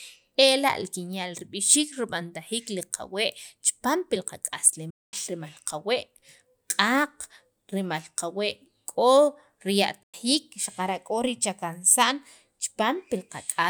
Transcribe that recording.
ela' kinya' rib'ixiik rib'antajiik li qawee' chipaam pi li qak'aslemaal rimal qawee q'aq rimal qawee' k'o riya'tajiik xaqara' k'o richakansa'n chipan li